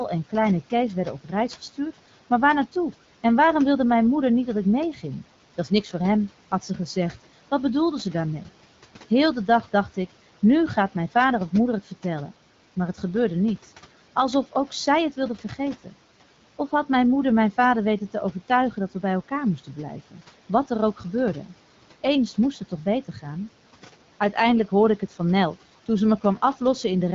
en kleine Kees werden op reis gestuurd, maar waar naartoe? En waarom wilde mijn moeder niet dat ik meeging? Dat is niks voor hem, had ze gezegd. Wat bedoelde ze daarmee? Heel de dag dacht ik: nu gaat mijn vader of moeder het vertellen. Maar het gebeurde niet, alsof ook zij het wilde vergeten. Of had mijn moeder mijn vader weten te overtuigen dat we bij elkaar moesten blijven, wat er ook gebeurde? Eens moest het toch beter gaan? Uiteindelijk hoorde ik het van Nel, toen ze me kwam aflossen in de